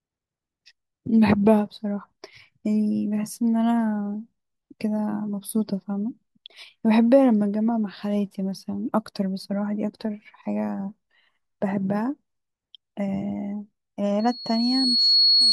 بحبها بصراحة يعني بحس ان انا كده مبسوطة فاهمة بحب لما اتجمع مع خالاتي مثلا اكتر بصراحة دي اكتر حاجة بحبها آه، العيلات التانية مش قوي